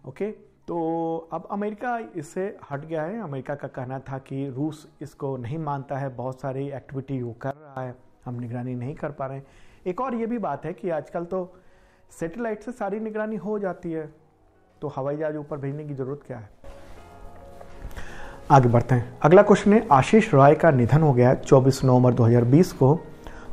okay तो अब America इससे हट गया है अमेरिका का कहना था कि रूस इसको नहीं मानता है बहुत सारी एक्टिविटी वो कर रहा है हम निगरानी नहीं कर पा रहे हैं एक और ये भी बात है कि आजकल तो सेटेलाइट से सारी निगरानी हो जाती है तो हवाई जहाज़ ऊपर भेजने की ज़रूरत क्या है आगे बढ़ते हैं अगला क्वेश्चन है आशीष रॉय का निधन हो गया 24 नवंबर 2020 को